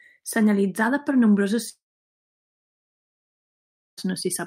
senyalitzada per a nombrosos els